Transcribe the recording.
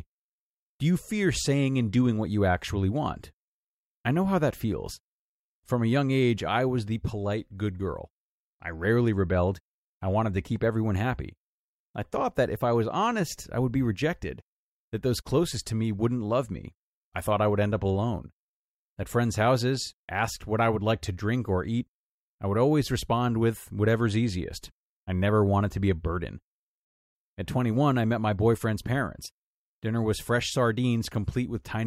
Do you fear saying and doing what you actually want? I know how that feels. From a young age, I was the polite good girl. I rarely rebelled. I wanted to keep everyone happy. I thought that if I was honest, I would be rejected, that those closest to me wouldn't love me. I thought I would end up alone. At friends' houses, asked what I would like to drink or eat, I would always respond with whatever's easiest. I never wanted to be a burden. At 21, I met my boyfriend's parents. Dinner was fresh sardines complete with tiny